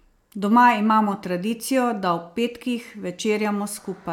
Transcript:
Doma imamo tradicijo, da ob petkih večerjamo skupaj.